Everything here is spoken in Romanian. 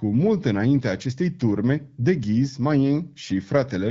Cu mult înainte acestei turme, de Ghiz, Mayen și fratele